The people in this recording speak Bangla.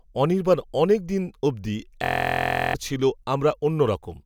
অনির্বাণ অনেক দিন অবধি ছিল আমরা অন্য রকম